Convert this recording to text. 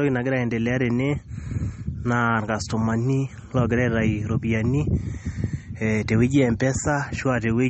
nagira aendelea tene, naa ilkastomani loogirai aitaayu iropiani tewueji e mpesa ashua aa tewueji